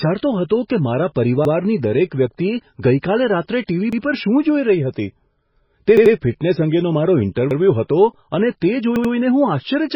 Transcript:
વિચારતો હતો કે મારા પરિવારની દરેક વ્યક્તિ ગઈકાલે રાત્રે ટીવી પર શું જોઈ રહી હતી, તે ફિટનેસ અંગેનો મારો ઇન્ટરવ્યૂ હતો, તે જોઈને હું આશ્ચર્યચકિત